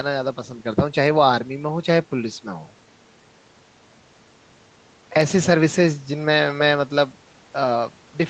जाना ज्यादा पसंद करता हूँ चाहे वो आर्मी में हो चाहे पुलिस में हो ऐसी सर्विसेज जिनमें मैं मतलब